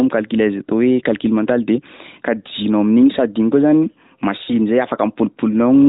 micalcule azy atao hoe calcul mental de kajianao amin'igny sady igny koa zany machine zay afaka ampolimpolinao igny